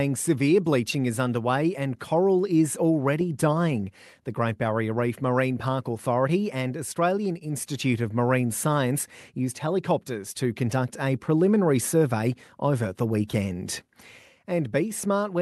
severe bleaching is underway and coral is already dying. The Great Barrier Reef Marine Park Authority and Australian Institute of Marine Science used helicopters to conduct a preliminary survey over the weekend and be smart when